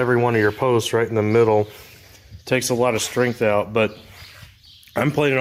every one of your posts right in the middle. It takes a lot of strength out, but I'm planning